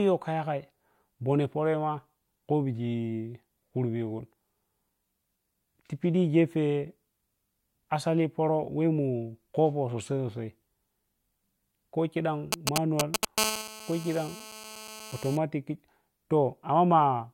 ka yagai bone poraima kobiji khurbego tipidi gefe asali poro we mun kopou ko chidam maunal ko chidam authomatre to kin khw ma